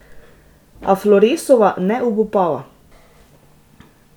A Floresova ne obupava.